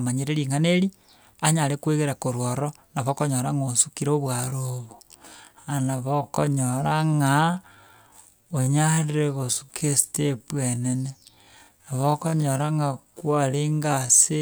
bamanyire ring'ana eri, anyare koegera korwa ororo, nabo okonyora ng'a osukire obware obwo, ah nabo okonyora ng'a onyarire gosuka estep enene, nabo okonyora ng'a kwarenge ase,